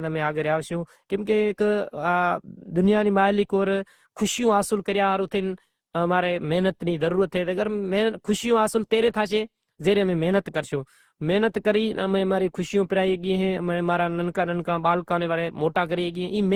محنت کری امیں اماری خوشیوں پرائی شگاں۔ تو بدہے ہر گراہک نیں چیں نمونے مطعمن کرووں تو چیم نمونے